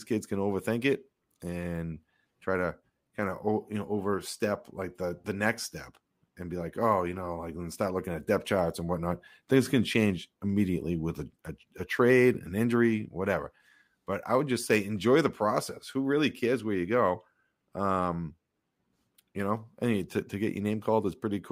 kids can overthink it and try to kind of you know overstep like the the next step and be like, oh, you know, like when start looking at depth charts and whatnot, things can change immediately with a, a, a, trade, an injury, whatever. But I would just say enjoy the process. Who really cares where you go? Um, you know, mean, to, to get your name called is pretty